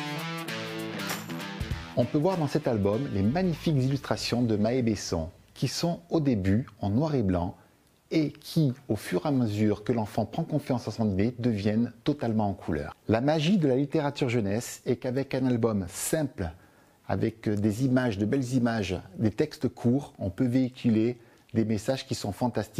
On peut voir dans cet album les magnifiques illustrations de Maé Besson, qui sont au début en noir et blanc et qui, au fur et à mesure que l'enfant prend confiance en son idée, deviennent totalement en couleur. La magie de la littérature jeunesse est qu'avec un album simple, avec des images, de belles images, des textes courts, on peut véhiculer des messages qui sont fantastiques.